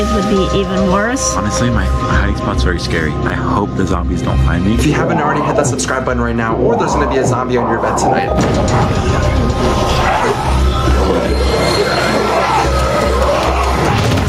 would be even worse. Honestly, my hiding spot's very scary. I hope the zombies don't find me. If you haven't already, hit that subscribe button right now, or there's gonna be a zombie on your bed tonight.